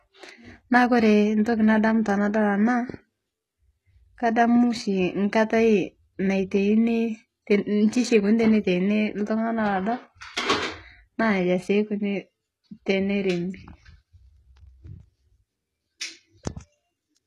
naa ore intokitin nadamu tenadol ena naa kadamu oshi enkata neitei, iji oshie eikoni teneitaini tene iltunganak olodo naa jia sii eikoni teneremi